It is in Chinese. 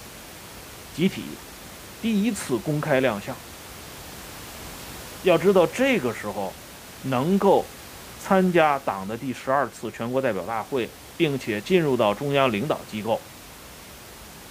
集体第一次公开亮相。要知道，这个时候能够参加党的第十二次全国代表大会，并且进入到中央领导机构。